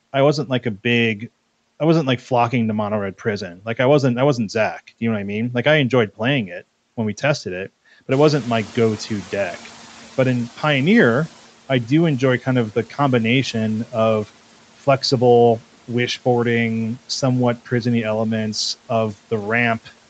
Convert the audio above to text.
i wasn't like a big i wasn't like flocking to mono red prison like i wasn't i wasn't zach do you know what i mean like i enjoyed playing it when we tested it but it wasn't my go-to deck but in pioneer I do enjoy kind of the combination of flexible wishboarding, somewhat prisony elements of the ramp